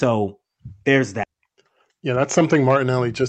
So there's that. Yeah, that's something Martinelli just